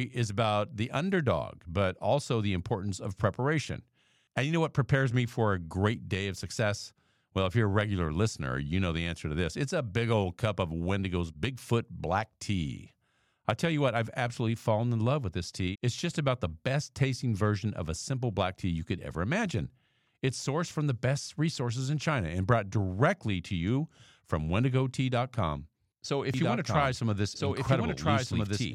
is about the underdog, but also the importance of preparation. And you know what prepares me for a great day of success? Well, if you're a regular listener, you know the answer to this. It's a big old cup of Wendigo's Bigfoot black tea. I tell you what, I've absolutely fallen in love with this tea. It's just about the best tasting version of a simple black tea you could ever imagine. It's sourced from the best resources in China and brought directly to you from wendigotea.com. So if you want to try some of this incredible loose leaf tea,